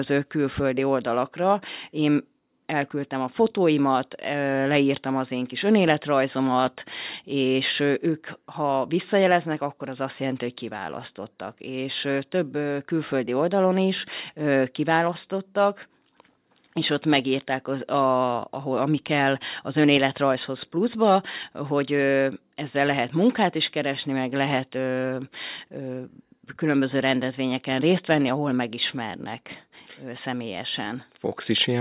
külföldi oldalakra én elküldtem a fotóimat, leírtam az én kis önéletrajzomat, és ők, ha visszajeleznek, akkor az azt jelenti, hogy kiválasztottak. És több külföldi oldalon is kiválasztottak, és ott megírták, az, a, ahol, ami kell az önéletrajzhoz pluszba, hogy ezzel lehet munkát is keresni, meg lehet ö, ö, különböző rendezvényeken részt venni, ahol megismernek személyesen. Fogsz is ilyen